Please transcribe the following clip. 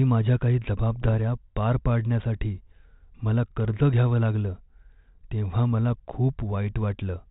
माझ्या काही जबाबदाऱ्या पार पाडण्यासाठी मला कर्ज घ्यावं लागलं तेव्हा मला खूप वाईट वाटलं.